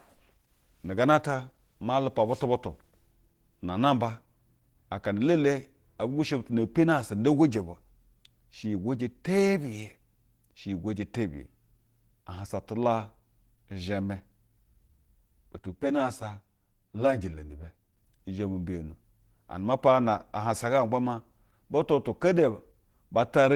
Nu gana ata ma lupa butu butu na namba. Aka elele ebi gwushiji butu bi peni ahansa nda gwoje bwa, she iyi gwoje tebiye she iyi gwoje tebiye. Ahansa tula zheme., butu br peni ahansa ka nje le nu be i zhe bu mbiyono. And ma panono na ahansa ga ma gba maa butu butu kede ba tetana